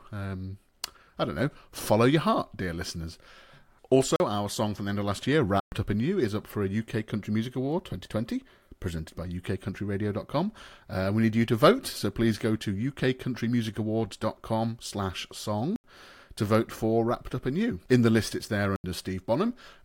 Um, I don't know, follow your heart, dear listeners. Also, our song from the end of last year, Wrapped Up in You, is up for a UK Country Music Award 2020, presented by ukcountryradio.com. Uh, we need you to vote, so please go to ukcountrymusicawards.com slash song to vote for Wrapped Up in You. In the list, it's there under Steve Bonham.